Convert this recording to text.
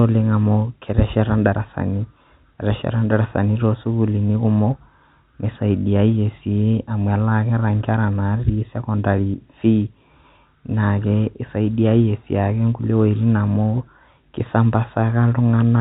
oleng' amu ketesheta ndarasani, etesheta ndarasani too sukuulini kumok, nisaidiaye sii amu elaakita nkera natii secondary fee ,naake isaidiaye sii ake nkulie woitin amu isambazaka iltung'anak